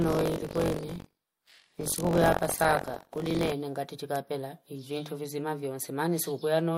yanoeli kwene ni sikukuu ya pasaka kulinene ngatia chikapila iviento visima vyonse mani siku ya